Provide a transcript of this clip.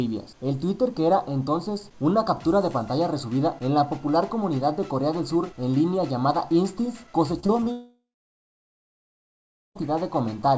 trivias. El Twitter que era entonces una captura de pantalla resubida en la popular comunidad de Corea del Sur en línea llamada Instis, cosechó miles cantidad de comentarios comentarios.